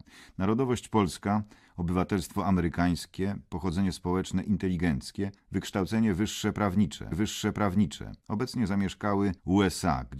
Narodowość polska, obywatelstwo amerykańskie, pochodzenie społeczne inteligenckie, wykształcenie wyższe prawnicze. Obecnie zamieszkały USA,